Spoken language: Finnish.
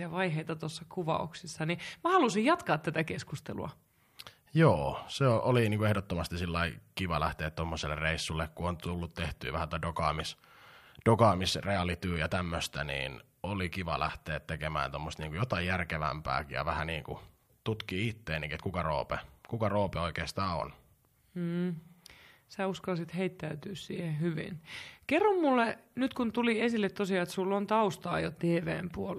vaiheita tuossa kuvauksissa. Niin mä halusin jatkaa tätä keskustelua. Joo, se oli niin kuin ehdottomasti kiva lähteä tuommoiselle reissulle, kun on tullut tehtyä vähän dokaamis, dokaamisrealityä ja tämmöistä, niin oli kiva lähteä tekemään niin niin jotain järkevämpääkin ja vähän niin kuin tutki itseäni, että kuka Roope, kuka Roope oikeastaan on. Mm. Sä uskalsit heittäytyä siihen hyvin. Kerro mulle, nyt kun tuli esille tosiaan, että sulla on taustaa jo TVn puolella,